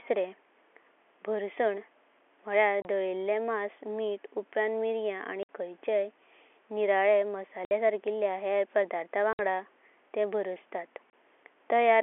तशेच कांतेया आणी सुरी वापरथ सोपिकांते। आणी सुरी हे वापरथ चड करुणा चपाष्टिका परास सोपी असता खासा करुणा चपाष्टिका वापरपाचो